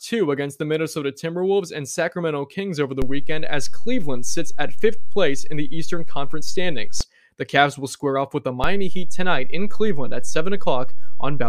two against the Minnesota Timberwolves and Sacramento Kings over the weekend as Cleveland sits at fifth place in the Eastern Conference standings. The Cavs will square off with the Miami Heat tonight in Cleveland at 7 o'clock on